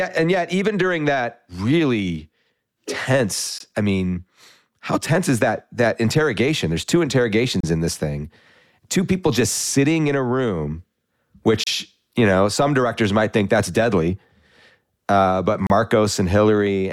yet and yet even during that really tense, I mean, how tense is that that interrogation? There's two interrogations in this thing. Two people just sitting in a room which, you know, some directors might think that's deadly. Uh, but Marcos and Hillary